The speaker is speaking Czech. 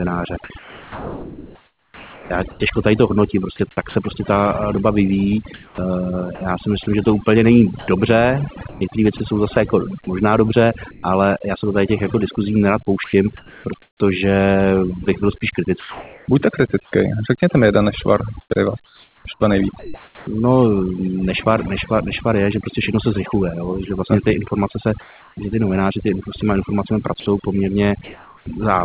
novináře. Um, já těžko tady to hodnotím, prostě tak se prostě ta doba vyvíjí. Eh, já si myslím, že to úplně není dobře, některé věci jsou zase jako možná dobře, ale já se do tady těch jako diskuzí nerad pouštím, protože bych byl spíš kritický. Buďte kritický. Řekněte mi jeden nešvar, který vás štve nejvíc. No, nešvar, nešvar, nešvar je, že prostě všechno se zrychluje, jo? že vlastně Jasně. ty informace se, že ty novináři ty info, s těma informacemi pracují poměrně, za,